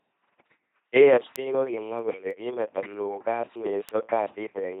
AFC kokimwa kole kimeto Lucas Meso kasit eng